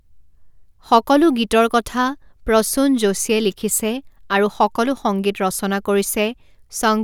সকলো গীতৰ কথা প্ৰসূণ যোশীয়ে লিখিছে আৰু সকলো সংগীত ৰচনা কৰিছে